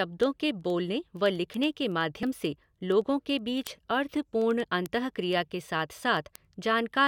शब्दों के बोलने व लिखने के माध्यम से लोगों के बीच अर्थपूर्ण अन्तःक्रिया के साथ साथ जानकारी